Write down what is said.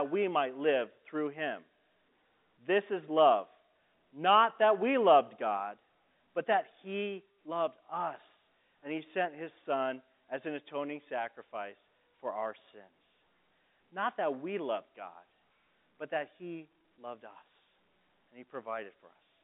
we might live through him. This is love, not that we loved God, but that he loved us, and he sent his Son as an atoning sacrifice for our sins. Not that we loved God, but that he loved us, and he provided for us.